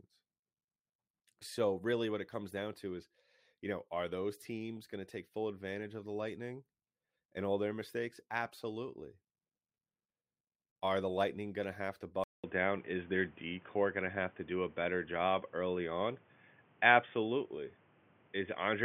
So, really, what it comes down to is, you know, are those teams going to take full advantage of the Lightning? and all their mistakes? Absolutely. Are the Lightning going to have to buckle down? Is their decor going to have to do a better job early on? Absolutely. Is Andrei